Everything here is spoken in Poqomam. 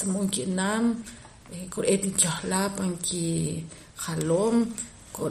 mood nki'nan kore'eet nkehlaa pan kijaloom